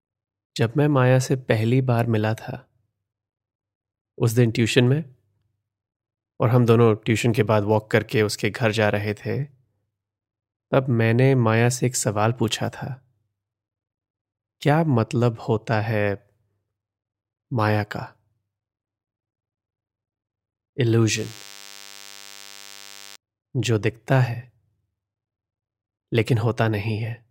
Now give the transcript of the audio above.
जब मैं माया से पहली बार मिला था उस दिन ट्यूशन में और हम दोनों ट्यूशन के बाद वॉक करके उसके घर जा रहे थे तब मैंने माया से एक सवाल पूछा था क्या मतलब होता है माया का इल्यूजन जो दिखता है लेकिन होता नहीं है